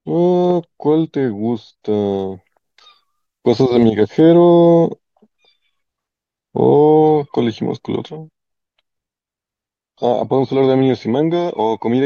Ah, ¿cuál te gusta? ¿Cosas de migajero o cuál elegimos con el otro? Ah, podemos hablar de animes y manga o comida